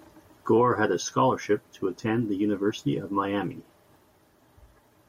Gore had a scholarship to attend the University of Miami.